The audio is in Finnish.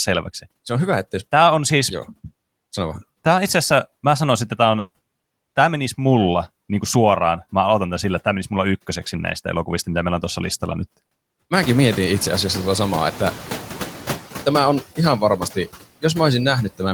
selväksi. Se on hyvä, että jos... Tämä on siis... Joo, sano vaan. Tämä itse asiassa, mä sanoisin, että tämä on... Tämä menisi mulla niin kuin suoraan, mä aloitan tämän sillä, että tämä menisi mulla ykköseksi näistä elokuvista, mitä meillä on tuossa listalla nyt. Mäkin mietin itse asiassa tuota samaa, että tämä on ihan varmasti, jos mä olisin nähnyt tämän